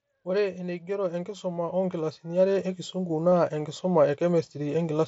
Ore eneigero enkisuma oonkilasini are ekisungu, na enkisuma ekemistri enkilasi